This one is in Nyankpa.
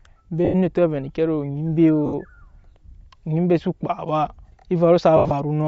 embe onetɔ vɛ eneke ro onyi embe ro ony embe xso kpa ba evaru sa varu nɔ